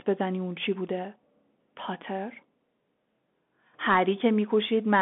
بزنی اون چی بوده؟ پاتر؟ هری که میکوشید